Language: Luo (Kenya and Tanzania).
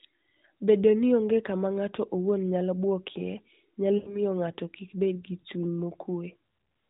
Bedo ni onge kama ng'ato owuon nyalo buokie, nyalo miyo ng'ato kik bed gi chuny mokuwe.